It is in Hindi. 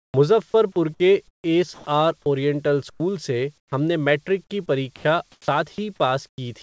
मुज़फ़्फ़रपुर के, एस आर ओरिएंटल स्कूल से, हमने मैट्रिक की परीक्षा, साथ ही पास की